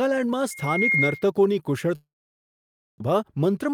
નાગાલેન્ડમાં સ્થાનિક નર્તકોની કુશળતા શોભા મંત્રમુગ્ધ